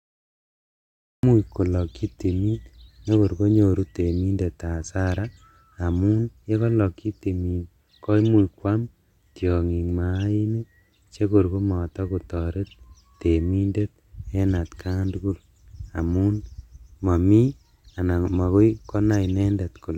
koimuch kolokchi timin nekor konyoru temindet hasara amun yekolokchi timin koimuch kwaam tiongik maainik chekor komotokotoret temindet en atkan tugul amun momi anan mokai konai inendet kole